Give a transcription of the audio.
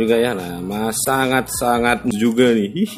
juga ya nah masih sangat sangat juga nih